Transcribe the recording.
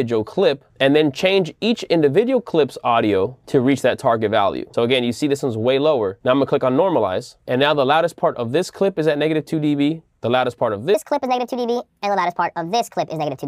clip and then change each individual clip's audio to reach that target value. So again, you see this one's way lower. Now I'm gonna click on normalize. And now the loudest part of this clip is at negative 2 dB. The loudest part of this clip is negative 2 dB and the loudest part of this clip is negative 2